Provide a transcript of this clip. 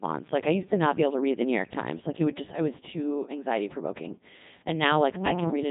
response like i used to not be able to read the new york times like it would just i was too anxiety provoking and now like wow. i can read a